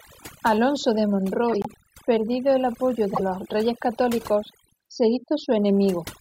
Alonso de Monroy, perdido el apoyo de los reyes católicos, se hizo su enemigo.